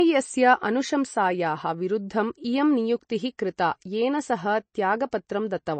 तिमय्यस्य अनुशंसायाः विरुद्धं इयं नियुक्तिः कृता, येन सः त्यागपत्रं दत्तवान्।